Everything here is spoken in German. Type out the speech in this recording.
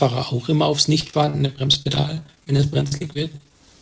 Beifahrer auch immer aufs nicht vorhandene Bremspedal, wenn es brenzlig wird?